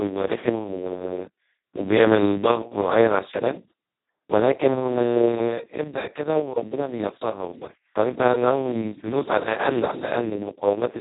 بيبقى رخم و... وبيعمل ضغط معين على الشباب ولكن آه ابدأ كده وربنا بييسرها والله فانت لو الفلوس على الاقل على الاقل المقومات